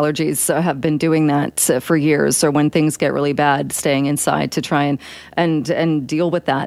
allergies uh, have been doing that uh, for years or when things get really bad, staying inside to try and, and, and deal with that.